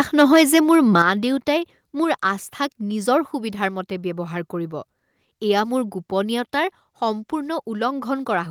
নহয় যে মোৰ মা দেউতাই মোৰ আস্থাক নিজৰ সুবিধাৰ মতে ব্যৱহাৰ কৰিব। এয়া মোৰ গোপনীয়তাৰ সম্পূৰ্ণ উলংঘন কৰা